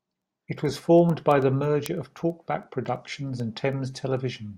It was formed by the merger of Talkback Productions and Thames Television.